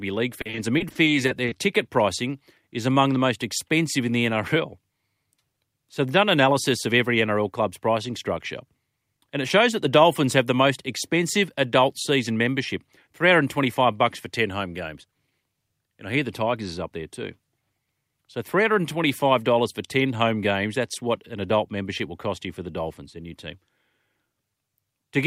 League fans amid fears that their ticket pricing is among the most expensive in the NRL. So they've done analysis of every NRL club's pricing structure. And it shows that the Dolphins have the most expensive adult season membership, 325 bucks for 10 home games. And I hear the Tigers is up there too. So $325 for 10 home games, that's what an adult membership will cost you for the Dolphins, their new team. To